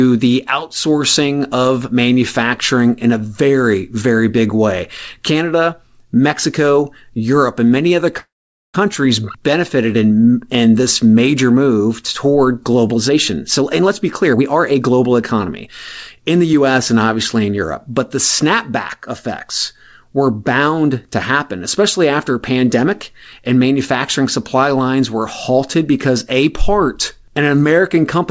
the outsourcing of manufacturing in a very, very big way. Canada, Mexico, Europe, and many other countries benefited in, in this major move toward globalization. So, and let's be clear, we are a global economy in the US and obviously in Europe, but the snapback effects were bound to happen, especially after a pandemic and manufacturing supply lines were halted because a part an American company